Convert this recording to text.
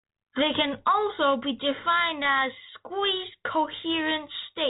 They can also be defined as squeezed coherent